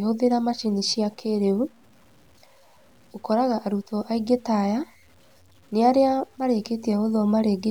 makĩhũthĩra macini cia kĩrĩu. Ũkoraga arutwo aingĩ ta aya nĩ arĩa marĩkĩtie gũthoma rĩngĩ